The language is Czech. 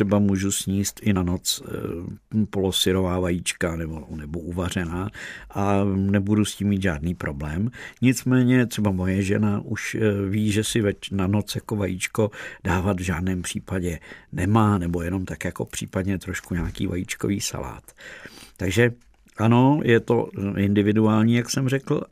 třeba můžu sníst i na noc eh, polosyrová vajíčka nebo, nebo uvařená a nebudu s tím mít žádný problém. Nicméně třeba moje žena už eh, ví, že si več, na noc jako vajíčko dávat v žádném případě nemá, nebo jenom tak jako případně trošku nějaký vajíčkový salát. Takže ano, je to individuální, jak jsem řekl,